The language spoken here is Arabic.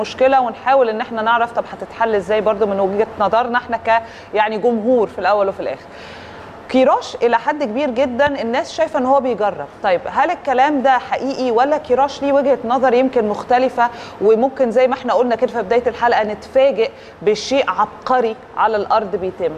المشكله ونحاول ان احنا نعرف طب هتتحل ازاي برضه من وجهه نظرنا احنا ك يعني جمهور في الاول وفي الاخر كيراش الى حد كبير جدا الناس شايفه ان هو بيجرب طيب هل الكلام ده حقيقي ولا كيراش ليه وجهه نظر يمكن مختلفه وممكن زي ما احنا قلنا كده في بدايه الحلقه نتفاجئ بشيء عبقري على الارض بيتم